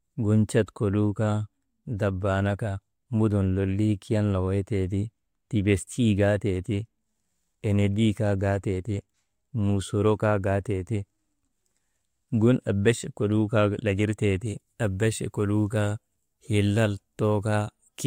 gun cat koluu kaa ndabaanaka mudun lolii Kiyan lokoytee ti, Tibesti gaatee ti enedi kaa gaatee ti mosoro kaa gaatee ti gun ebeche koluu kaa lagir tee ti, ebeche koluu kaa, hillal too kaa